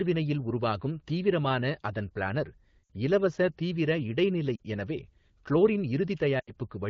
எதிர்வினையில் உருவாகும் தீவிரமான அதன் பிளானர் இலவச தீவிர இடைநிலை எனவே குளோரின் இறுதி தயாரிப்புக்கு